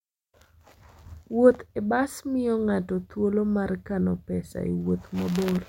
Wuoth e bas miyo ng'ato thuolo mar kano pesa e wuoth mabor.